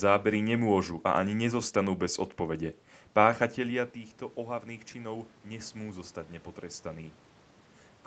zábery nemôžu a ani nezostanú bez odpovede. Páchatelia týchto ohavných činov nesmú zostať nepotrestaní.